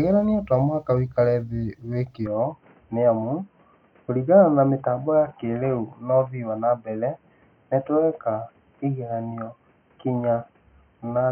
Kĩgeranio to mũhaka ũikare thĩ wĩke ũũ nĩamu, kũringana na ũthiĩ wa na mbere na mĩtambo-ino, nĩ tũreka kĩgeranio nginya na